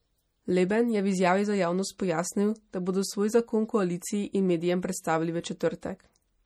Leben je v izjavi za javnost pojasnil, da bodo svoj zakon koaliciji in medijem predstavili v četrtek.